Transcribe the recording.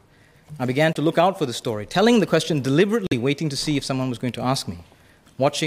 I began to look out for the story, telling the question deliberately, waiting to see if someone was going to ask me, watching